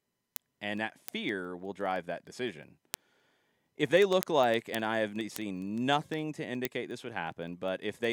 And that fear will drive that decision. If they look like, and I have seen nothing to indicate this would happen, but if they